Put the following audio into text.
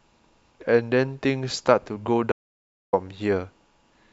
and then things start to go from here